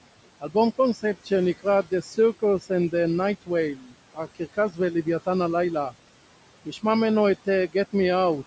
אלבום קונספט שנקרא The Circus and the Night Whale, הקרקס ולוויתן הלילה. נשמע ממנו את אה, Get Me Out,